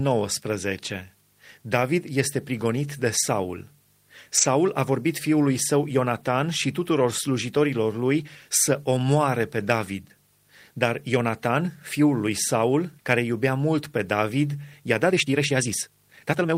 19. David este prigonit de Saul. Saul a vorbit fiului său Ionatan și tuturor slujitorilor lui să omoare pe David. Dar Ionatan, fiul lui Saul, care iubea mult pe David, i-a dat de știre și i-a zis, Tatăl meu Saul